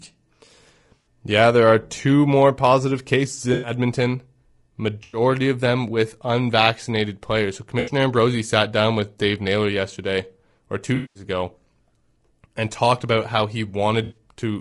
Yeah, there are two more positive cases in Edmonton majority of them with unvaccinated players. So Commissioner Ambrosie sat down with Dave Naylor yesterday or two ago and talked about how he wanted to